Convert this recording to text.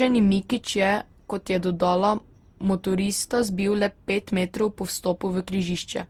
Mikić je, kot je dodala, motorista zbil le pet metrov po vstopu v križišče.